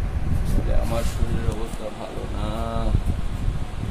আমার শরীরের অবস্থা ভালো না